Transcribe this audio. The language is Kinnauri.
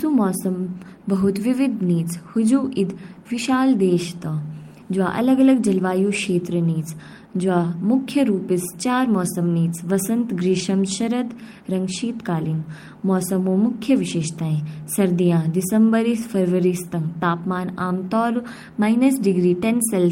ऊ मौसम बहुत विविध निच, हुजु ईद विशाल देश तौ। जवा अलग-अलग जलवायु क्षेत्र निच, जवा मुख्य रूपस चार मौसम निच, वसंत, ग्रीष्म, शरद, रंग शीतकालीन। मौसम ऊ मुख्य विशेषताएं। सर्दियाँ, दिसंबर ईस फरवरी तंग, तापमान आमतौर माइनस डिग्री टैन